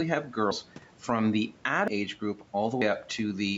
have girls from the atom age group all the way up to the